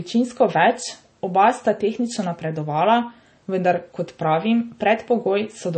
količinsko več, oba sta tehnično napredovala, vendar, kot pravim, predpogoj so